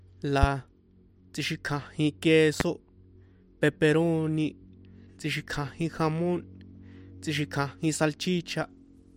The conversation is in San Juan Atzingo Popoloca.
la tsixikjajin queso peperoni tsixikjanjin jamón tsixikjanjin salchicha